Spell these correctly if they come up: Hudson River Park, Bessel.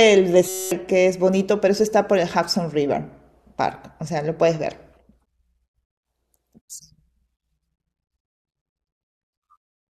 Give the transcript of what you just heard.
el Bessel, que es bonito, pero eso está por el Hudson River Park. O sea, lo puedes ver.